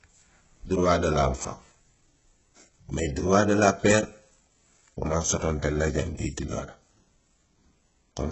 duruwaa do lanfaŋ, mee duruwaa do la peeri, wo maŋ soto ntelu la jaŋ. bii tiloo la. Koni